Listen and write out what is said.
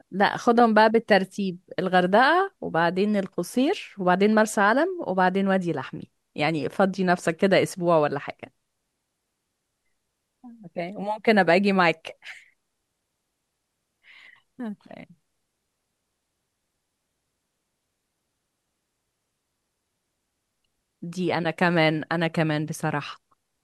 لا خدهم بقى بالترتيب الغردقة وبعدين القصير وبعدين مرسى علم وبعدين وادي لحمي يعني فضي نفسك كده اسبوع ولا حاجة اوكي وممكن ابقى اجي معاك اوكي دي انا كمان انا كمان بصراحة